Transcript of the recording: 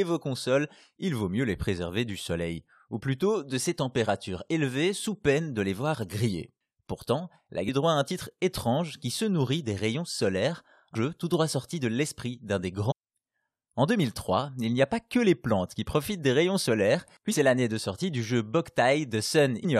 vos consoles, il vaut mieux les préserver du soleil, ou plutôt de ces températures élevées sous peine de les voir griller. Pourtant, la droit à un titre étrange qui se nourrit des rayons solaires, jeu tout droit sorti de l'esprit d'un des grands En 2003, il n'y a pas que les plantes qui profitent des rayons solaires, puisque c'est l'année de sortie du jeu Boktai The Sun in Your